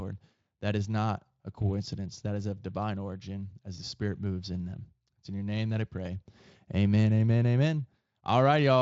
Lord. That is not a coincidence, that is of divine origin as the Spirit moves in them. It's in your name that I pray. Amen, amen, amen. All right,